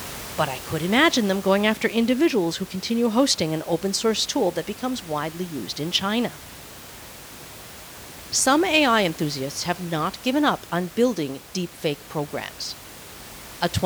But I could imagine them going after individuals who continue hosting an open source tool that becomes widely used in China. Some AI enthusiasts have not given up on building deepfake programs. A